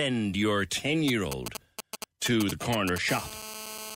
send your 10 year old to the corner shop